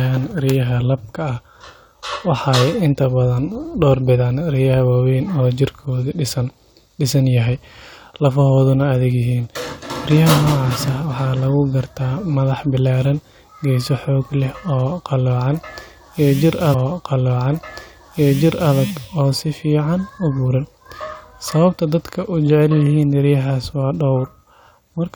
riyaha labka ah waxay inta badan door bidaan riyaha waaweyn oo jirkoodu dhisan yahay, lafahooduna adag yihiin. Riyaha noocaas ah waxaa lagu gartaa madax ballaaran, geeso xoog leh oo qalloocan, iyo jir adag oo si fiican u buuran. Sababta dadka u jecel yihiin riyahaas waa dhowr. Marka